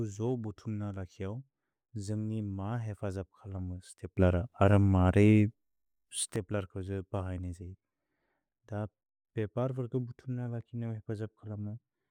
जो बुतुम् नने लकिऔ जन्ग्नि मा हेफजप् खलमु स्तेप्लर। अर मारे स्तेप्लर्को जो पहैनि जै। द पेपर् फर्के बुतुम् नने लकिऔ हेफजप् खलमु।